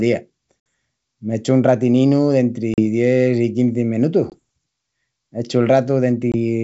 día. M'echu un ratininu dentri dies i quinzi menutus: echu el ratu dentri